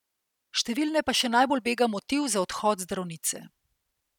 Številne pa še najbolj bega motiv za odhod zdravnice.